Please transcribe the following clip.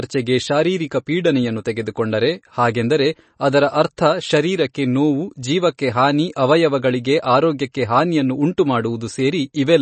ಚರ್ಚೆಗೆ ಶಾರೀರಿಕ ಪೀಡನೆಯನ್ನು ತೆಗೆದುಕೊಂಡರೆ ಹಾಗೆಂದರೆ ಅದರ ಅರ್ಥ ಶರೀರಕ್ಕೆ ನೋವು ಜೀವಕ್ಕೆ ಹಾನಿ ಅವಯವಗಳಿಗೆ ಆರೋಗ್ಯಕ್ಕೆ ಹಾನಿಯನ್ನು ಊಂಟುಮಾಡುವುದು ಸೇರಿ